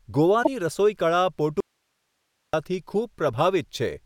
ગોવાની રસોઈકળા પોર્ટુગીઝ રસોઈકળાથી ખૂબ પ્રભાવિત છે.